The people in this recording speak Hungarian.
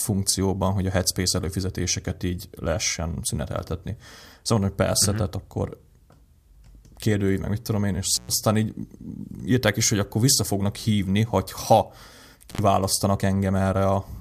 funkcióban, hogy a Headspace előfizetéseket így lehessen szüneteltetni. Szóval hogy persze, uh-huh. tehát akkor kérdői, meg mit tudom én, és aztán így írták is, hogy akkor vissza fognak hívni, hogy ha kiválasztanak engem erre a